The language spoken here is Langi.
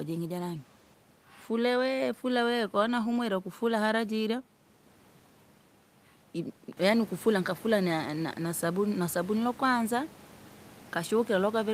jingi jarangi. Nfule wee nfule wee, konahumwire ukufula hara jira, i- yanii ukufula nkafula na- na- nasabuni nasabuni lwakwanza! Nkashukira lwakaviri